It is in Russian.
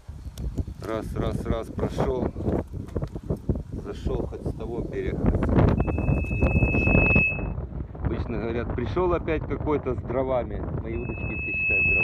Раз, раз, раз прошел, зашел хоть с того берега, хоть с говорят, пришел опять какой-то с дровами. Мои удочки все считают дрова.